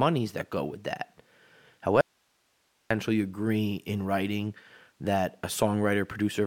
monies that go with that. However, potentially agree in writing that a songwriter producer